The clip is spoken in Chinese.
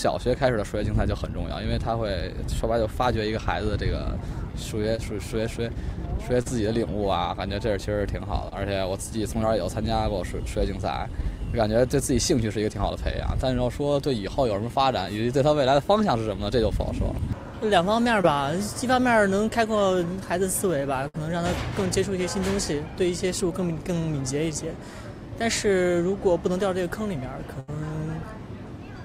小学开始的数学竞赛就很重要，因为他会说白就发掘一个孩子的这个数学数数学数学数学自己的领悟啊，感觉这其实挺好的。而且我自己从小也有参加过数数学竞赛，就感觉对自己兴趣是一个挺好的培养。但是要说对以后有什么发展，以及对他未来的方向是什么呢，这就不好说了。两方面吧，一方面能开阔孩子思维吧，可能让他更接触一些新东西，对一些事物更更敏捷一些。但是如果不能掉这个坑里面，可能